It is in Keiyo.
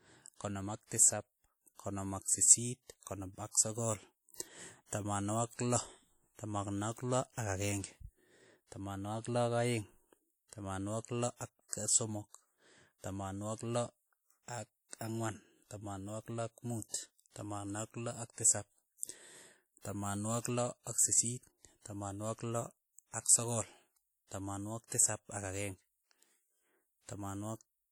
Konom ak tisap, konom ak sisiit, konom ak sogol, tamanwogik loo, tamanwogik loo ak akeng'e, tamanwogik loo ak aeng', tamanwogik loo ak somok, tamanwogik loo ak ang'wan, tamanwogik loo ak muut, tamanwogik loo ak tisap, tamanwogik loo ak sisiit, tamanwogik loo ak sogol, tamanwogik tisap ak akeng'e, tamanwogik